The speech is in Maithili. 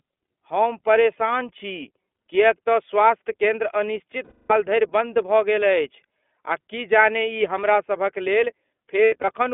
हम परेशान छी किएक तऽ स्वास्थ्य केन्द्र अनिश्चितकाल धरि बन्द भऽ गेल अछि आ की जाने ई हमरा सभक लेल फेर कखन